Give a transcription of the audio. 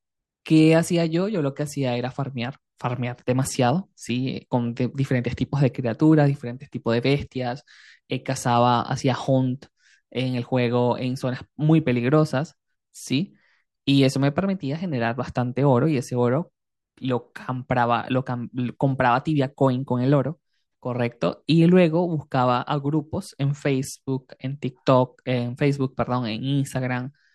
¿Qué hacía yo? Yo lo que hacía era farmear, farmear demasiado, ¿sí? Con de- diferentes tipos de criaturas, diferentes tipos de bestias. eh, cazaba, hacía hunt en el juego en zonas muy peligrosas, ¿sí? Y eso me permitía generar bastante oro y ese oro lo compraba, lo, cam- lo compraba Tibia Coin con el oro, ¿correcto? Y luego buscaba a grupos en Facebook, en TikTok, en Facebook, perdón, en Instagram,